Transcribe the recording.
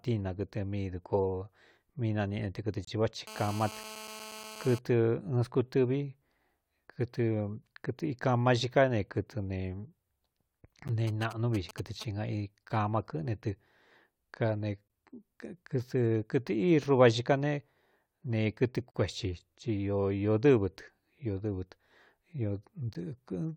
taꞌntína kɨtɨ mídikoo mí naniꞌene tɨ kɨtɨ ī vá thi kamá tɨ kɨtɨ ɨɨn skutɨvi kɨɨkɨtɨ ikama xi ká ne kɨtɨ n neināꞌnú viꞌ xi kɨtɨ xhi ga i kāmá kɨ́ꞌne tɨ kanekɨɨ kɨtɨ̄ í ruva xi ká ne nee kɨtɨ kuethi i dɨ́vɨ ɨ dɨ́vɨ ɨ nɨdɨꞌɨɨnu